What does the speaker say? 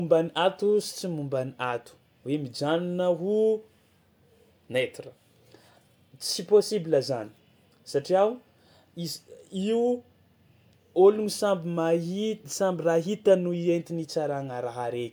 ny ato sy tsy momba ny ato hoe mijanona ho neutre, tsy possible zany satria o iz- io ôlogno samby mahi- samby raha hitany no ihentiny hitsaragna raha araiky,